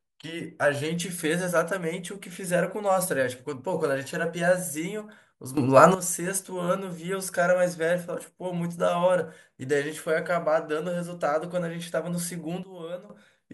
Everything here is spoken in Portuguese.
que a gente fez exatamente o que fizeram com nós, tá ligado? Tipo, quando, pô, quando a gente era piazinho, os- lá no sexto ano, via os caras mais velhos e falava, tipo, pô, muito da hora. E daí a gente foi acabar dando resultado quando a gente tava no segundo ano. E,